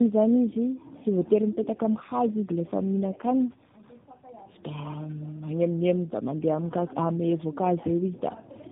zany izy sy voatery mipetaky ame hazo izy lefa mihinakanigny fa da magnembognembogny da mandeha ame ka ame voankazo eo izy da